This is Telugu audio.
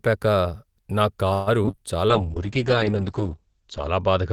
నడిపాక నా కారు చాలా మురికిగా అయినందుకు చాలా బాధగా